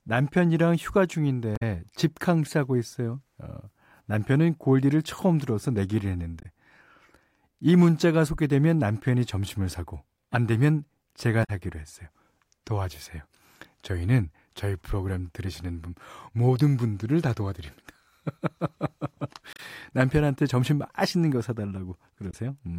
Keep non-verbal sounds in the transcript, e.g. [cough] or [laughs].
남편이랑 휴가 중인데 집캉 싸고 있어요. 어, 남편은 골디를 처음 들어서 내기를 했는데 이 문자가 소개되면 남편이 점심을 사고 안 되면 제가 사기로 했어요. 도와주세요. 저희는 저희 프로그램 들으시는 분 모든 분들을 다 도와드립니다. [laughs] 남편한테 점심 맛있는 거 사달라고 그러세요?